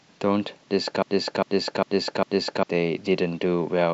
don't discount they didn't do well